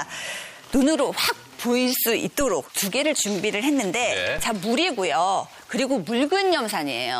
눈으로 확 보일 수 있도록 두 개를 준비를 했는데 예. 자 물이고요. 그리고 묽은 염산이에요.